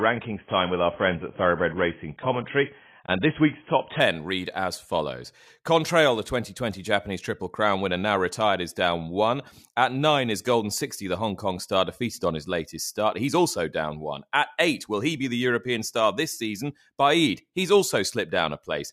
rankings time with our friends at Thoroughbred Racing Commentary. And this week's top 10 read as follows Contrail, the 2020 Japanese Triple Crown winner, now retired, is down one. At nine is Golden 60, the Hong Kong star, defeated on his latest start. He's also down one. At eight, will he be the European star this season? Baaeed. He's also slipped down a place.